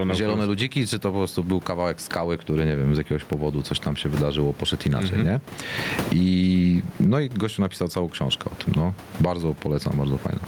zielone ludziki, czy to po prostu był kawałek skały, który, nie wiem, z jakiegoś powodu coś tam się wydarzyło, poszedł inaczej, mhm. nie? I no i gościu napisał całą książkę o tym, no. Bardzo polecam, bardzo fajna.